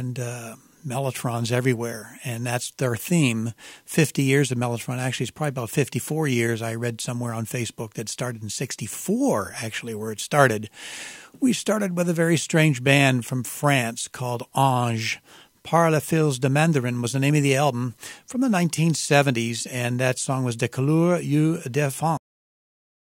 Uh, Mellotron's everywhere, and that's their theme. 50 years of Mellotron. Actually, it's probably about 54 years. I read somewhere on Facebook that started in 64, actually, where it started. We started with a very strange band from France called Ange. Par les Fils de Mandrin was the name of the album from the 1970s, and that song was De Couleur, You Défense.